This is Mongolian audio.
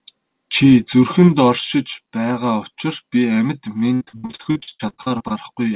Чи зүрхэнд оршиж байгаа учир би амьд мэнд мөлхөж чадахаар барахгүй